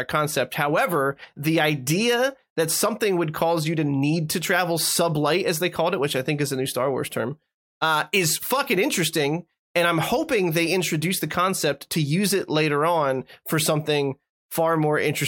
concept. However, the idea that something would cause you to need to travel sublight, as they called it, which I think is a new Star Wars term, uh, is fucking interesting. And I'm hoping they introduce the concept to use it later on for something far more